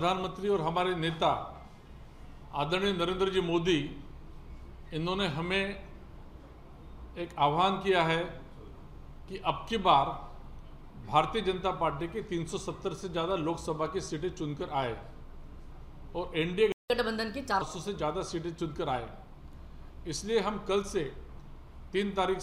प्रधानमंत्री और हमारे नेता आदरणीय नरेंद्र जी मोदी इन्होंने हमें एक आह्वान किया है कि अब की बार भारतीय जनता पार्टी के 370 से ज़्यादा लोकसभा की सीटें चुनकर आए और एनडीए गठबंधन की 400 से ज़्यादा सीटें चुनकर आए इसलिए हम कल से तीन तारीख